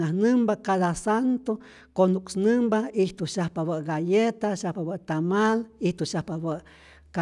sä'nhajnämpa, cada santo konu'ksnämpa, ijtu syajpapä' galleta, syajpapä' tamal, ijtu syajapapä